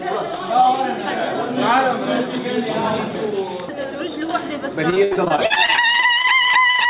رجله واحده بس بل هي زلال